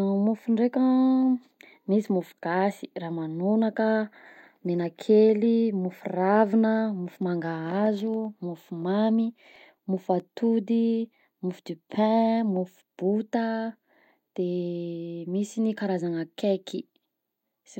mofo ndraika: misy mofo gasy, ramanonaka, menakely, mofo ravina, mofo mangahazo, mofo mamy, mofo atody, mofo du pain, mofo bota, de misy ny karazana cake sy